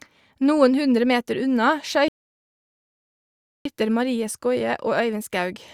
Noen hundre meter unna skøyter Marie Skoie og Øyvind Skaug.